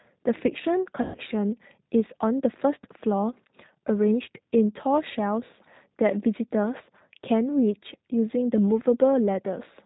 the fiction collection is on the first floor arranged in tall shelves that visitors can reach using the movable ladders